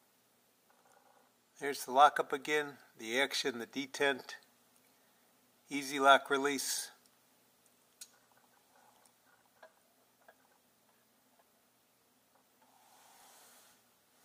There's the lockup again, the action, the detent, easy lock release.